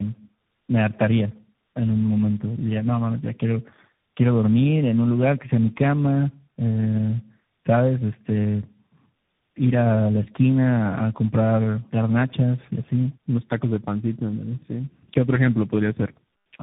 me hartaría en un momento. Y ya, no, más, ya quiero, quiero dormir en un lugar que sea mi cama. Eh, ¿Sabes? Este. Ir a la esquina a comprar garnachas y así. Unos tacos de pancita, ándale, sí. ¿Qué otro ejemplo podría ser?